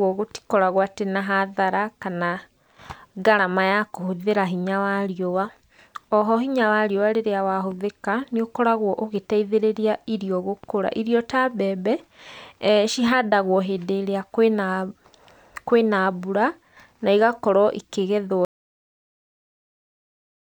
gũtikoragwo na hathara kana ngarama ya kũhũthira hinya wa riũa. O ho rĩrĩa hinya wa riũa wahũthĩka nĩũkoragwo ũgĩteithĩrĩria irio gũkũra. Irio ta mbembe cihandagwo hĩndĩ ĩrĩa kũrĩ na mbura na igakorwo ikĩgethwo